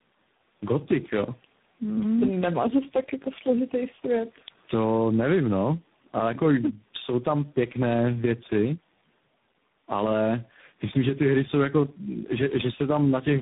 Gothic, jo? Mm. Ten nemá zase tak jako složitý svět. To nevím, no ale jako jsou tam pěkné věci, ale myslím, že ty hry jsou jako, že, že se tam na těch